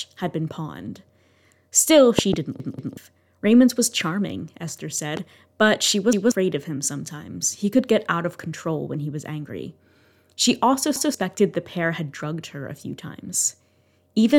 had been pawned. Still, she didn't leave. Raymond's was charming, Esther said, but she was afraid of him sometimes. He could get out of control when he was angry. She also suspected the pair had drugged her a few times. Even